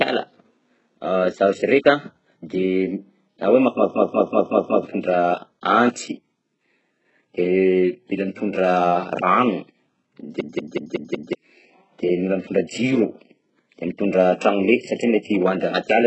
atiala zaho siraika de raha hoe mavimavika mitondra antsy, de mila mitondra rano de de mila mitondra jiro de mitondra tragnolay satria mety hoandry agnaty ala